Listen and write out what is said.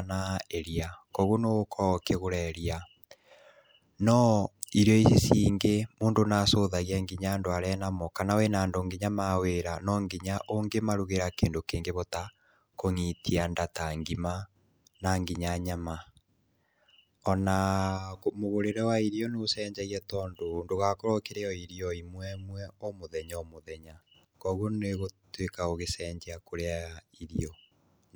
na iria, koguo noũgũkorwo ũkĩgũra iria, no irio irĩa cingĩ mũndũ nacuthagia andũa arĩa wĩ namo kana wĩna andũ nginya ma wĩra, nonginya ũngĩmarugĩra kĩndũ kĩngĩhota kũnyitia nda ta ngima na nginya nyama, ona mũgũrĩre wa irio nĩ ũcenjagia tondũ wakorwo ũkĩrĩa irio o imwe o mũthenya o mũthenya, koguo nĩgũtũĩka ũgĩcenjia kũrĩa irio.